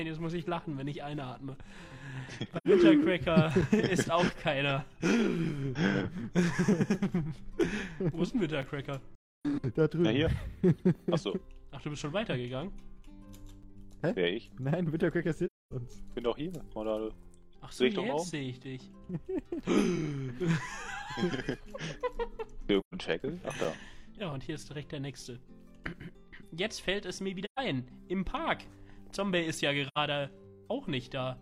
jetzt muss ich lachen, wenn ich einatme. Bei Wintercracker ist auch keiner. Wo ist ein Wintercracker? Da drüben. Na hier. Achso. Ach, du bist schon weitergegangen? Hä? Wer ich? Nein, Wintercracker ist uns. Ich bin doch hier. Oder Ach so, Richtung jetzt sehe ich dich. Irgendwo ein Schäkel? Ach da. Ja, und hier ist direkt der nächste. Jetzt fällt es mir wieder ein. Im Park. Zombie ist ja gerade auch nicht da.